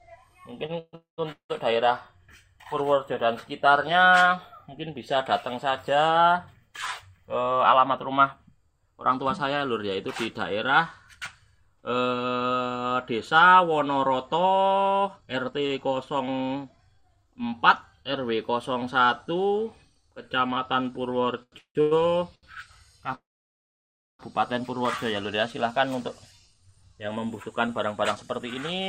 mungkin untuk daerah Purworejo dan sekitarnya mungkin bisa datang saja eh, alamat rumah orang tua saya lur itu di daerah eh, desa Wonoroto RT 04 RW 01 Kecamatan Purworejo Kabupaten Purworejo ya lur ya silahkan untuk yang membutuhkan barang-barang seperti ini